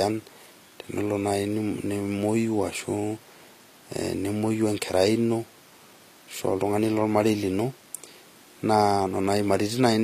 tenelo nai nimuoyu ashu nemueyu enkerai ino oltung'ani lormarei lino naa nina imaritin